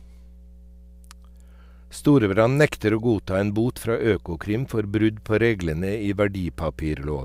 Storebrand nekter å godta en bot fra Økokrim for brudd på reglene i verdipapirloven.